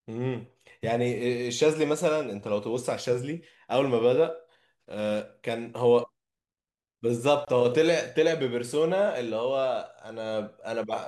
امم يعني آه، الشاذلي مثلا انت لو تبص على الشاذلي اول ما بدأ آه، كان هو بالظبط هو طلع طلع ببرسونا اللي هو انا انا ب...